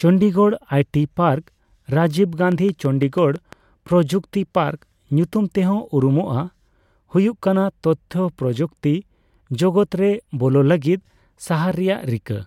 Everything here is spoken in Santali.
ᱪᱚᱱᱰᱤᱜᱚᱲ ᱟᱭᱴᱤ ᱯᱟᱨᱠ(ᱨᱟᱡᱤᱵᱽ ᱜᱟᱱᱫᱷᱤ ᱪᱚᱱᱰᱤᱜᱚᱲ ᱯᱚᱨᱚᱡᱩᱠᱛᱤ ᱯᱟᱨᱠ ᱧᱩᱛᱩᱢᱛᱮᱦᱚᱸ ᱩᱨᱩᱢᱚᱜᱼᱟ) ᱦᱩᱭᱩᱜ ᱠᱟᱱᱟ ᱛᱚᱛᱷᱛᱚ ᱯᱚᱨᱚᱡᱩᱠᱛᱤ ᱡᱚᱜᱚᱫᱨᱮ ᱵᱚᱞᱚ ᱞᱟᱹᱜᱤᱫ ᱥᱟᱦᱟᱨ ᱨᱮᱭᱟᱜ ᱨᱤᱠᱟᱹ ᱾